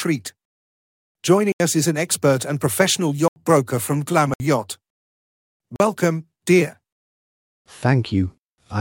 treat. Joining us is an expert and professional yacht broker from Glamour Yacht. Welcome, dear. Thank you,